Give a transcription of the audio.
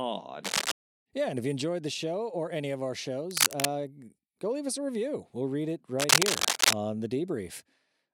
Yeah, and if you enjoyed the show or any of our shows, uh, go leave us a review. We'll read it right here on the debrief